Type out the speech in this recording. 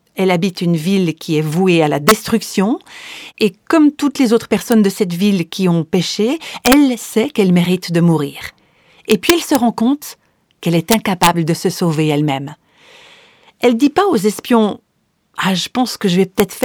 Elle habite une ville qui est vouée à la destruction, et comme toutes les autres personnes de cette ville qui ont péché, elle sait qu'elle mérite de mourir. Et puis elle se rend compte qu'elle est incapable de se sauver elle-même. Elle ne dit pas aux espions ah, je pense que je vais peut-être faire